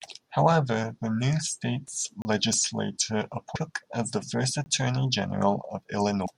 However, the new state's legislature appointed Cook as the first Attorney General of Illinois.